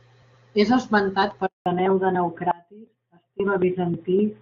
És esmentat per Ateneu de Naucratis, Esteve Bizantí